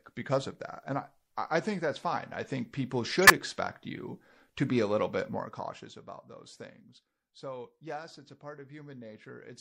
because of that. And I, I think that's fine. I think people should expect you to be a little bit more cautious about those things. So, yes, it's a part of human nature. It's